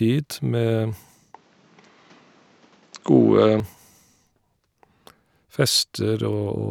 tid med gode fester og